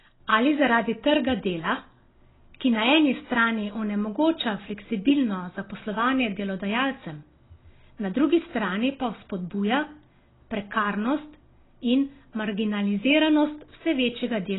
Ali zaradi trga dela, ki na eni strani onemogoča fleksibilno zaposlovanje delodajalcem, na drugi strani pa vzpodbuja prekarnost in marginaliziranost vse večjega